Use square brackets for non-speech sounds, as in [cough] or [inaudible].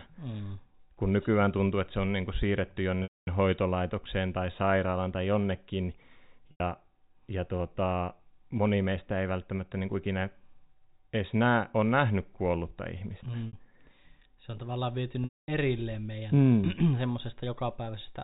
mm. kun nykyään tuntuu, että se on niin kuin siirretty jonnekin hoitolaitokseen tai sairaalaan tai jonnekin ja, ja tuota, moni meistä ei välttämättä niin kuin ikinä edes nä on nähnyt kuollutta ihmistä. Mm. Se on tavallaan viety erilleen meidän mm. [clears throat] semmoisesta jokapäiväisestä